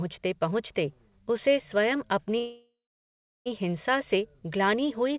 पहुँचते पहुँचते, उसे स्वयं अपनी हिंसा से, ग्लानि हुई